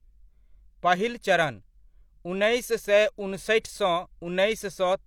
पहिल चरणः उन्नैस सय उनसठि सँ उन्नैस सय